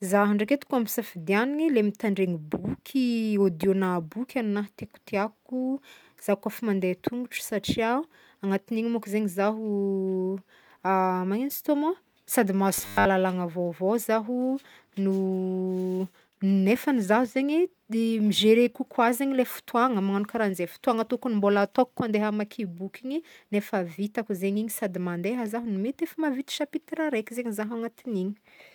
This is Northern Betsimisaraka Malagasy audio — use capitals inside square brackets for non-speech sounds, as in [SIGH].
zaho ndraiky edy koa ampisafiadignigny le mitandregny boky [HESITATION] audio'na boky agnahy tiàtiàko za kaofa mande tongotro satria agnatin'igny mônko zegny zaho [HESITATION] magnigno izy teo moa sady mahazo fahalalagna vaovao zaho no [HESITATION] nefany zaho zegny de migerer kokoà zegny le fotoagna magnagno karanjay, fotoagna tokony mbôla ataoko koa andeha hamaky i boky igny nefa vitako zegny igny sady mandeha zaho no mety efa mahavita chapitre araiky zegny za agantin'igny.